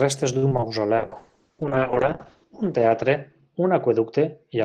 restes d'un mausoleu, una àgora, un teatre, un aqüeducte i